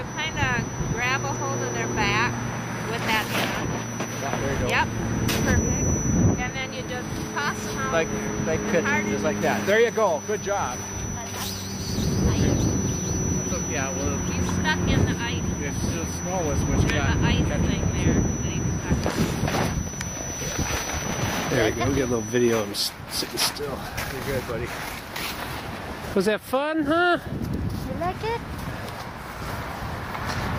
kind of grab a hold of their back with that hand. Yeah, yep, perfect. And then you just toss them out. Like, like pitching, just like that. There you go. Good job. Yeah, well stuck in the ice. It's the ice thing there. There we go. We a little video of him sitting still. You're good, buddy. Was that fun, huh? You like it?